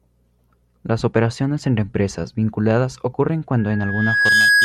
Las operaciones entre empresas vinculadas ocurren cuando en alguna forma